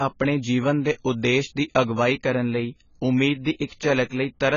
ਆਪਣੇ ਜੀਵਨ ਦੇ ਉਦੇਸ਼ ਦੀ ਅਗਵਾਈ ਕਰਨ ਲਈ ਉਮੀਦ ਦੀ ਇੱਕ ਝਲਕ ਲਈ ਤਰਸ